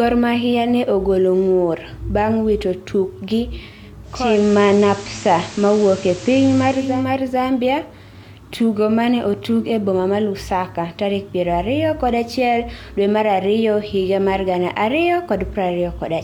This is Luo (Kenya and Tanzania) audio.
Gor Mahia ne ogolo ngur bang wito tuk gi kod tim ma NAPSA mawuoke piny mar Zambia tugo mane otug e boma ma Lusaka tarik piero ariyokod achiel dwe mar ariyo higa mar gana ariyokod prariyo kod